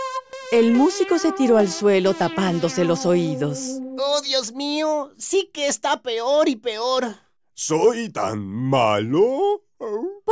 el músico se tiró al suelo tapándose los oídos. ¡Oh, Dios mío! Sí que está peor y peor. ¿Soy tan malo? ¿Por